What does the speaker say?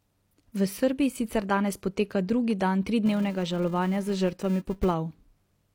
V Srbiji sicer danes poteka drugi dan tridnevnega žalovanja za žrtvami poplav.